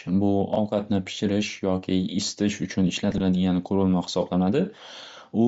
bu ovqatni pishirish yoki isitish uchun ishlatiladigan qurilma xisoblanadi. U